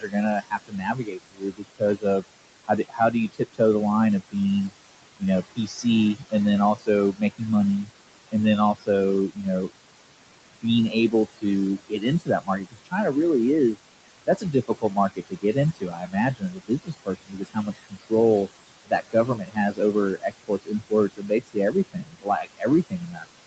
are going to have to navigate through because of how do how do you tiptoe the line of being, you know, PC and then also making money and then also you know being able to get into that market because China really is that's a difficult market to get into, I imagine, as a business person, because how much control that government has over exports, imports, and basically everything, like everything in that